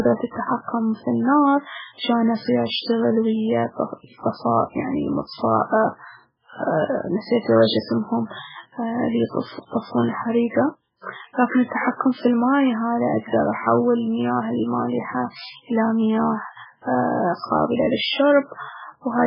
قدرة التحكم في النار جان اصير اشتغل ويا الطف- الطفاء- يعني الإطفاء، أ- نسيت ويش اسمهم اللي يطف- يطفون الحريقة. لكن التحكم في الماي هذا اقدر أحول المياه المالحة إلى مياه أ- قابلة للشرب، وهذا